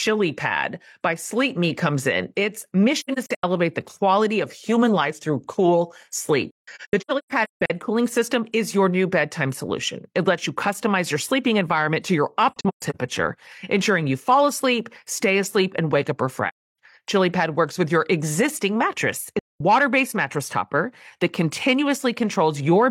Chili Pad by Sleep Me comes in. Its mission is to elevate the quality of human life through cool sleep. The Chili Pad bed cooling system is your new bedtime solution. It lets you customize your sleeping environment to your optimal temperature, ensuring you fall asleep, stay asleep, and wake up refreshed. Chili Pad works with your existing mattress. It's water based mattress topper that continuously controls your